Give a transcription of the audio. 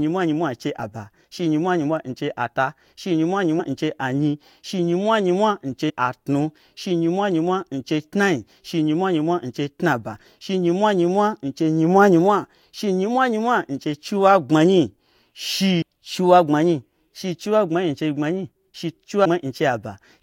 nyimwanyimwa n chei aba. shi nyimwanyimwa n chei ata. shi nyimwanyimwa n chei anyi. shi nyimwanyimwa n chei atnu. shi nyimwanyimwa n chei tnai. shi nyimwanyimwa n chei tnaba. shi nyimwanyimwa n chei nyimwanyimwa. shi nyimwanyimwa n chei nyimwanyimwa. shi nyimwanyimwa n chei chiwagbmanyi. Shi chiwagbmanyi. Shi chiwagbmanyi n chei gbmanyi. Shi chiwagbmanyi n chei aba.